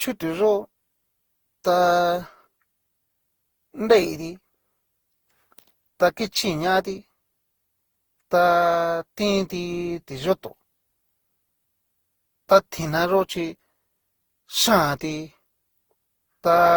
Ti'chutu yó tá. nreiti ta kichin ñati ta. tinti tiyoto ta tina yó chi yianti, ta